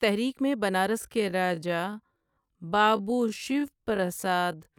تحریک میں بنارس کے راجا بابو شیو پرساد